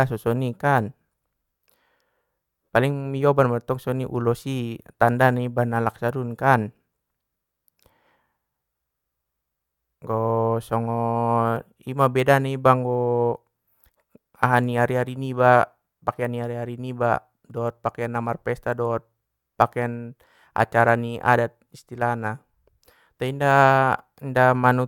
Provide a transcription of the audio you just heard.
biaso songoni kan. Paling ioban songoni ulos i tanda na iba alak sadun kan. Anggo songon ima bedana iba anggo aha ni ari ari niba dohot pakean na marpesta dohot pakean acara ni adat istilahna, te inda manutup